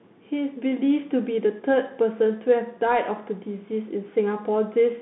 he is believed to be the third person to have died of the disease in Singapore this